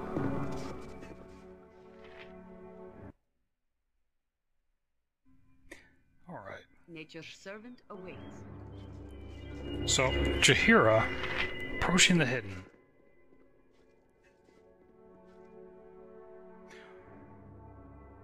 All right. Nature's servant awaits. So, Jaheira, approaching the hidden,